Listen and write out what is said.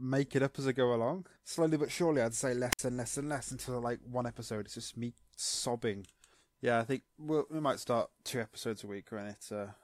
make it up as I go along. Slowly but surely, I'd say less and less and less until like one episode. It's just me sobbing. Yeah, I think we'll, we might start two episodes a week when it uh,